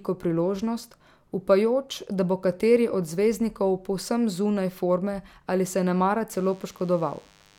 priložnost, upajoč, da bo kateri od zvezdnikov povsem zunaj forme ali se nemara celo poškodoval.